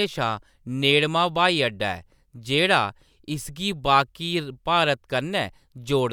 शा नेड़मां ब्हाई अड्डा ऐ, जेह्‌‌ड़ा इसगी बाकी भारत कन्नै जोड़दा